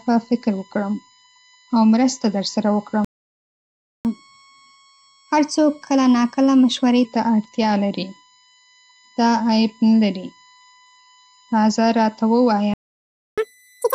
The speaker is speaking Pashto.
فکر وکړم او مرسته درسره وکړم. هر څوک کله نا کله مشورې ته اړتیا لري، دا عیب نه لري. راځه، راته ووایه چې څه